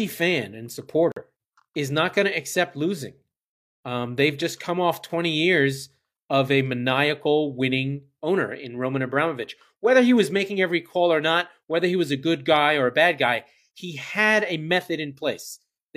fan and supporter is not going to accept losing. Um, they've just come off 20 years of a maniacal winning owner in Roman Abramovich. Whether he was making every call or not, whether he was a good guy or a bad guy, he had a method in place.